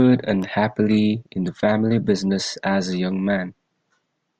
unhappily in the family business as a young man.